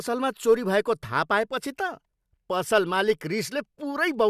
पसलमा चोरी भएको थाहा पाएपछि त पसल मालिक रिसले पुरै